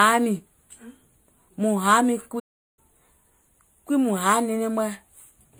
haà nìŋ. Mùŋ haà nìŋ kui, kui mùŋ haà nɛɛnɛŋ mɔ̀ɛ̀,